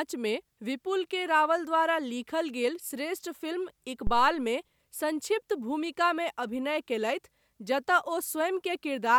मे विपुल के रावल द्वारा लिखल गेल श्रेष्ठ फिल्म इकबालमे संक्षिप्त भूमिकामे अभिनय कयलथि जतय ओ स्वयं के किरदार